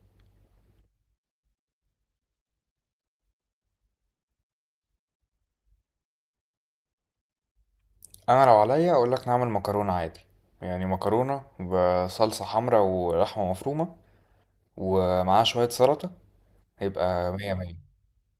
أنا لو عليا أقول لك نعمل مكرونة عادي يعني مكرونة بصلصة حمراء ولحمة مفرومة ومعاها شوية سلطة هيبقى مية مية